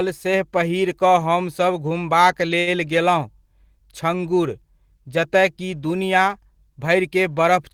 सेह पहिर कऽ हमसब घुमबाक लेल गेलहुँ छङ्गूर, जतय कि दुनिआँ भरिके बरफ